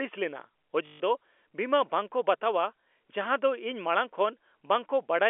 ᱟᱹᱲᱤᱥ ᱞᱮᱱᱟ ᱚᱡᱮ ᱫᱚ ᱵᱤᱢᱟ ᱵᱟᱝ ᱠᱚ ᱵᱟᱛᱟᱣᱟ ᱡᱟᱦᱟᱸ ᱫᱚ ᱤᱧ ᱢᱟᱲᱟᱝ ᱠᱷᱚᱱ ᱵᱟᱝ ᱠᱚ ᱰᱟᱰᱟᱭ